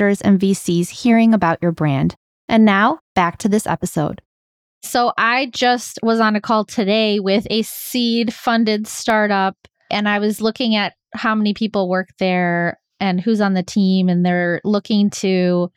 and VCs hearing about your brand. And now back to this episode. So I just was on a call today with a seed funded startup, and I was looking at how many people work there and who's on the team, and they're looking to